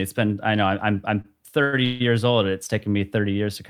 It's been I know I'm I'm 30 years old. It's taken me 30 years to kind